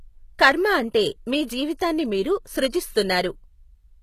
కర్మ అంటే మీ జీవితాన్ని మీరు సృజిస్తున్నారు.